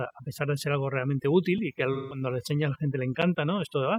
a pesar de ser algo realmente útil y que cuando la enseña a la gente le encanta, ¿no? Esto ah,